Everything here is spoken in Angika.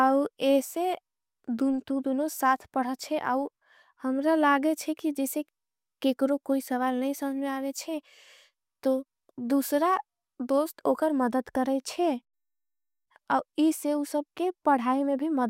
तू दूनों साथ पढ़ेच्ये हमरा। लागल कि केकरो कोई सवाल नहीं समझावेच्ये। तो दूसरा दोस्त उकर मदद करेच्ये। इससे उसके पढ़ाई में भी